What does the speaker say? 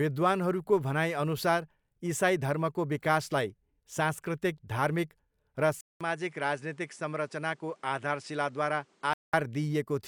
विद्वानहरूको भनाइअनुसार इसाई धर्मको विकासलाई, सांस्कृतिक, धार्मिक र सामाजिक राजनीतिक संरचनाको आधारशिलाद्वारा आकार दिइएको